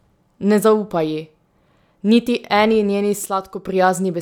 Ne zaupaj ji, niti eni njeni sladko prijazni